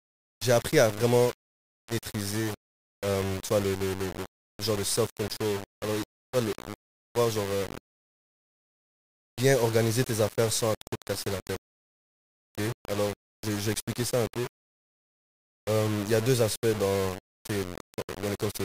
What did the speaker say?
j'ai appris à vraiment maîtriser euh, tu vois, le, le, le, le, genre de self-control. Alors, tu vois, le, pouvoir, genre, euh, bien organiser tes affaires sans trop te casser la tête. OK? Alors, je, je vais expliquer ça un peu. Euh, il y a deux aspects dans, when it comes to